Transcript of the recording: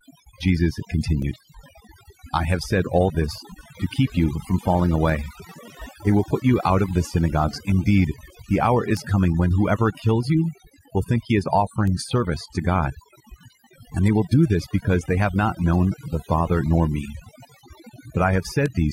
Jesus continued, I have said all this to keep you from falling away. They will put you out of the synagogues. Indeed, the hour is coming when whoever kills you will think he is offering service to God. And they will do this because they have not known the Father nor me. But I have said these